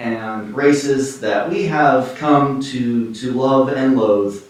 and races that we have come to to love and loathe